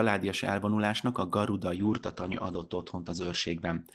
családias elvonulásnak a Garuda jurtatanya adott otthont az őrségben.